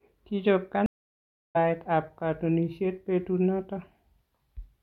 Kichop kanisa amndaet ab katunisiet betut noto